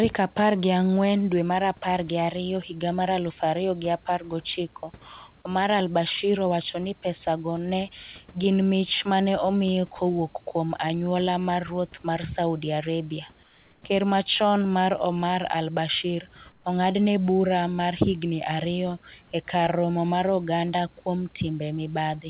tarik apar gi ang'wen dwe mar apar gi ariyo higa mar aluf ariyo gi apar gochiko Omar al Bashir owacho ni pesa go ne gin mich mane omiye kowuok kuom anyuola mar ruoth mar Saudi Arabia. Ker machon mar Omar al Bashir ong'adne bura mar higni ariyo e kar romo mar oganda kuom timbe mibadhi